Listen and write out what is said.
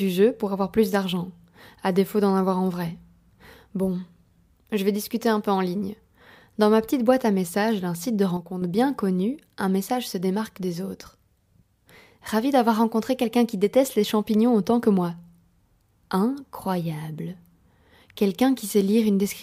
du jeu pour avoir plus d'argent, à défaut d'en avoir en vrai. Bon, je vais discuter un peu en ligne. Dans ma petite boîte à messages d'un site de rencontre bien connu, un message se démarque des autres. Ravi d'avoir rencontré quelqu'un qui déteste les champignons autant que moi. Incroyable. Quelqu'un qui sait lire une